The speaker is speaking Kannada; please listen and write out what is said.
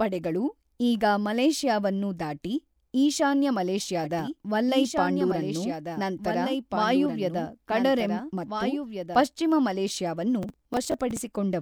ಪಡೆಗಳು ಈಗ ಮಲೇಷ್ಯಾವನ್ನು ದಾಟಿ ಈಶಾನ್ಯ ಮಲೇಷ್ಯಾದ ವಲ್ಲೈಪಾಂಡೂರ್ ಅನ್ನು, ನಂತರ ವಾಯುವ್ಯದ ಕಡರೆಮ್ ಮತ್ತು ಪಶ್ಚಿಮ ಮಲೇಷ್ಯಾವನ್ನು ವಶಪಡಿಸಿಕೊಂಡವು.